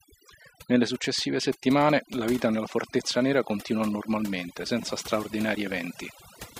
Nelle successive settimane, la vita nella Fortezza Nera continuò normalmente senza straordinari eventi.